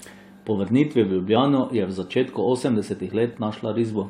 Po vrnitvi v Ljubljano je v začetku osemdesetih let našla risbo.